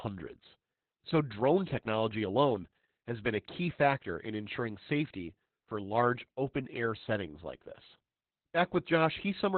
hundreds. So, drone technology alone has been a key factor in ensuring safety for large open air settings like this. Back with Josh, he summarized